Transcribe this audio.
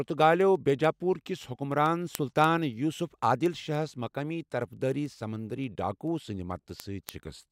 پرتگالٮ۪و Bijapur كِس حٗكمران سُلطان یوسف عادل شاہس مقٲمی طرفداری سمندری ڈاكو سٕندِ مدتہٕ سۭتۍ شِكست ۔